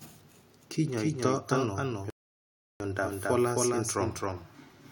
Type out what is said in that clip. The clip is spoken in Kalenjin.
Kinyoito ano miondap Fowler's syndrome?